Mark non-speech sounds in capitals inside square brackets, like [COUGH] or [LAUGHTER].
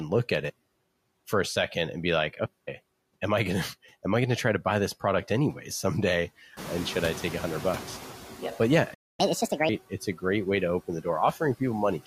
and look at it for a second and be like, okay, am I gonna, [LAUGHS] am I gonna try to buy this product anyways someday? And should I take a hundred bucks? Yeah. But yeah, it, it's just a great, it's a great way to open the door. Offering people money